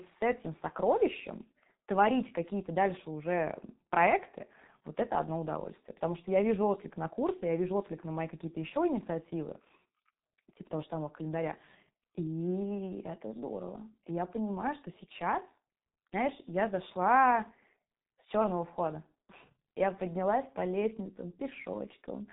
с этим сокровищем творить какие-то дальше уже проекты вот это одно удовольствие. Потому что я вижу отклик на курсы, я вижу отклик на мои какие-то еще инициативы, типа того же самого календаря. И это здорово. Я понимаю, что сейчас, знаешь, я зашла с черного входа. Я поднялась по лестницам пешочком,